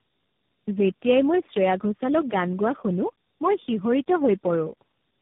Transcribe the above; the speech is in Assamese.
যেতিয়াই মই শ্ৰেয়া ঘোচালক গান গোৱা শুনো, মই শিহৰিত হৈ পৰোঁ।